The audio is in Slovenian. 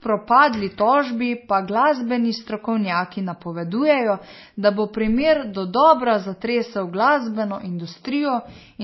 propadli tožbi pa glasbeni strokovnjaki napovedujejo, da bo primer dodobra zatresel glasbeno industrijo